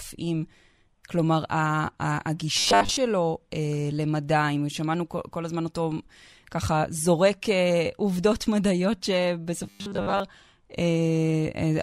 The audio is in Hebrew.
הרופאים? כלומר, הגישה שלו אה, למדע, אם שמענו כל, כל הזמן אותו ככה זורק אה, עובדות מדעיות שבסופו של דבר אה,